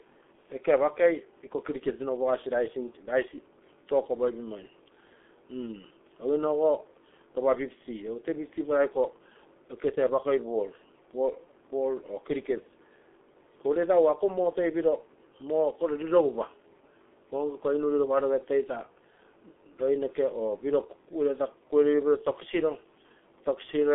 apakei. Rice ball, fifty lorurogo tee fifty toi kompei tege koinuru rirogupa tokisiro